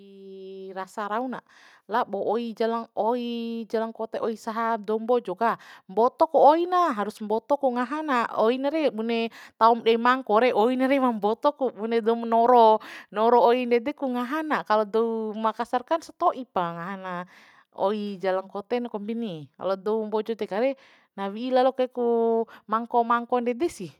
rasa rau na lab'o oi jalajng oi jalangkote oi saha dou mbojo ka mbotok oi na harus mboto ku ngaha na oi na re bune taum dei mangko re oi na re ma mboto ku bune doum noro noro oi nede ku ngaha na kalo dou makasarkan sto'i pa ngaha na oi jalangkoten kombi ni kalo dou mbojo dek re na wi'i lalo kai ku mangko mangko nede sih